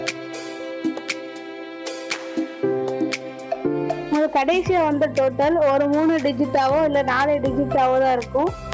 உங்களுக்கு வந்த டோட்டல் ஒரு மூணு டிஜிட்டாவோ இல்லை நாலு டிஜிட்டாவோ தான் இருக்கும்